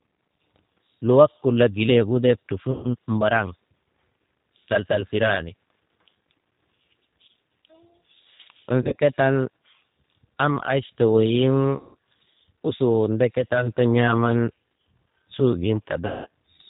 Luwak kulak ileegu deek turfunun mbaraŋ tal tal ziran ndeketan, am achta weyiŋ usoo ndeketan ti n̰aaman suugin tata